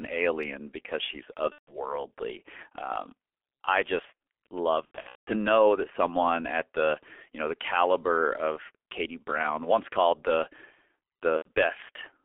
an alien because she's otherworldly. Um, I just love that to know that someone at the you know the caliber of Katie Brown, once called the the best